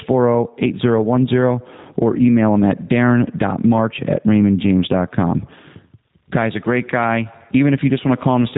640 8010 or email him at darren.march at raymondjames.com. Guy's a great guy even if you just want to call him and say